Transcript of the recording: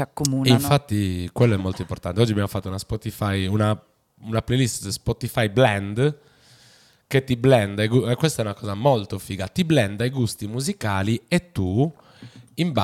accomunano. E infatti quello è molto importante. Oggi abbiamo fatto una Spotify, una, una playlist Spotify blend che ti blenda, e eh, questa è una cosa molto figa, ti blenda i gusti musicali e tu in